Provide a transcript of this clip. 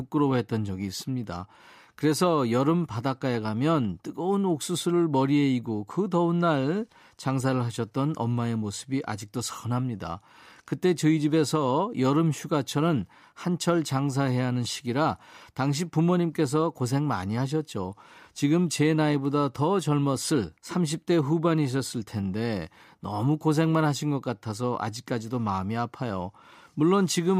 부끄러워했던 적이 있습니다. 그래서 여름 바닷가에 가면 뜨거운 옥수수를 머리에 이고 그 더운 날 장사를 하셨던 엄마의 모습이 아직도 선합니다. 그때 저희 집에서 여름 휴가철은 한철 장사해야 하는 시기라 당시 부모님께서 고생 많이 하셨죠. 지금 제 나이보다 더 젊었을 30대 후반이셨을 텐데 너무 고생만 하신 것 같아서 아직까지도 마음이 아파요. 물론 지금은